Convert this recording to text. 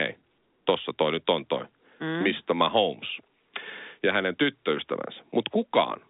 hei, tossa toi nyt on toi mm. Mr. Mahomes ja hänen tyttöystävänsä. Mutta kukaan,